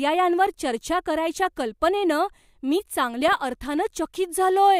पर्यायांवर चर्चा करायच्या कल्पनेनं मी चांगल्या अर्थानं चकित झालोय.